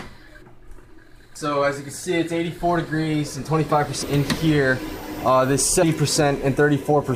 so as you can see, it's 84 degrees and 25% in here uh, this 70% and 34%